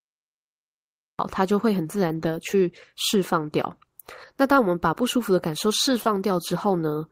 好，它就会很自然的去释放掉。那当我们把不舒服的感受释放掉之后呢，